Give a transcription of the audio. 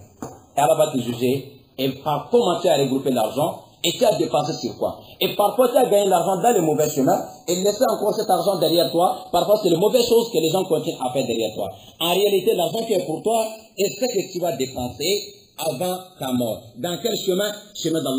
Elle va te juger. Et par comment tu as regroupé l'argent, et tu as dépensé sur quoi Et parfois, tu as gagné l'argent dans le mauvais chemin et laissé encore cet argent derrière toi. Parfois, c'est les mauvaises choses que les gens continuent à faire derrière toi. En réalité, l'argent qui est pour toi est ce que tu vas dépenser avant ta mort. Dans quel chemin Chemin d'Allah